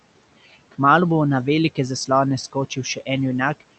Kmalu bo na velike zaslone skočil še en junak